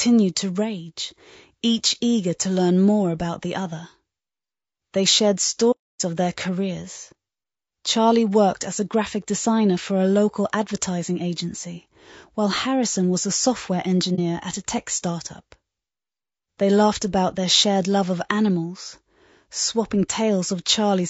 continued to rage, each eager to learn more about the other. They shared stories of their careers. Charli worked as a graphic designer for a local advertising agency, while Harrison was a software engineer at a tech startup. They laughed about their shared love of animals, swapping tales of Charli's